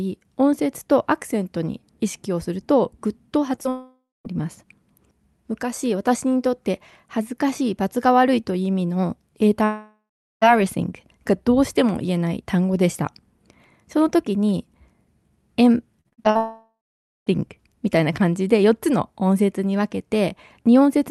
音節とアクセントに意識をするとぐっと発ります昔私にとって恥ずかしい罰が悪いという意味の英単embarrassing がどうしても言えない単語でしたその時に embarrassing みたいな感じで4つの音節に分けて2音節